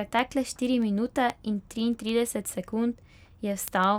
pretekle štiri minute in triintrideset sekund, je vstal